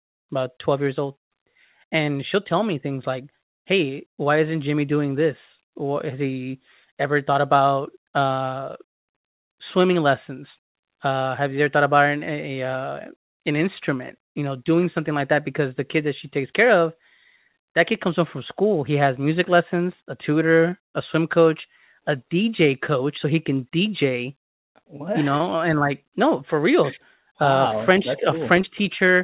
about 12 years old. And she'll tell me things like, hey, why isn't Jimmy doing this? Or has he ever thought about uh, swimming lessons? Uh, have you ever thought about an, a, uh, an instrument? You know, doing something like that because the kid that she takes care of, that kid comes home from school. He has music lessons, a tutor, a swim coach, a DJ coach, so he can DJ what? You know, and like no, for reals. Wow, uh, French, cool. a French teacher,